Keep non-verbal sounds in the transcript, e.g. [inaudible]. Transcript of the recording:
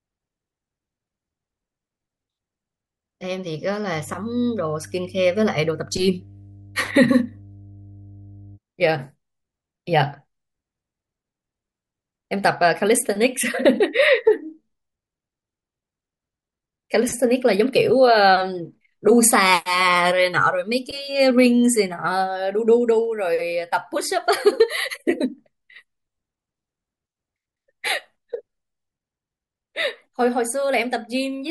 em thì có là sắm đồ skincare với lại đồ tập gym dạ dạ em tập ờ, calisthenics [laughs] calisthenics là giống kiểu ờ, đu xà rồi nọ rồi mấy cái rings rồi nọ đu đu đu rồi tập push up á. [laughs] hồi hồi xưa là em tập gym với